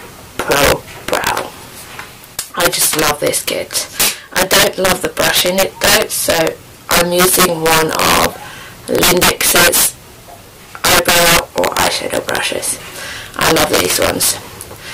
Pro Brow. I just love this kit. I don't love the brush in it though, so I'm using one of Lindex's eyebrow or eyeshadow brushes. I love these ones